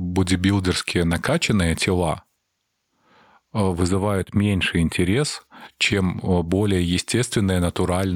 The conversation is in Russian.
бодибилдерские накачанные тела э, вызывают меньше интерес, чем э, более естественные, натуральные